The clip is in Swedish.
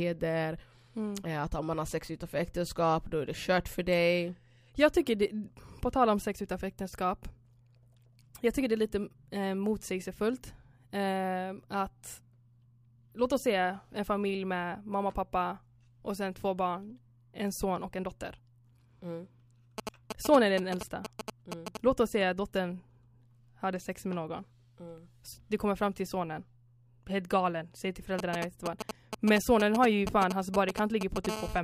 heder. Mm. Eh, att om man har sex utanför äktenskap då är det kört för dig. Jag tycker, det, på tal om sex utanför äktenskap, jag tycker det är lite eh, motsägelsefullt eh, att låt oss säga en familj med mamma, pappa och sen två barn, en son och en dotter. Mm. Sonen är den äldsta. Mm. Låt oss säga att dottern hade sex med någon. Mm. Det kommer fram till sonen. Helt galen, säger till föräldrarna, jag vet inte vad. Men sonen har ju fan, hans bodycount ligger på typ på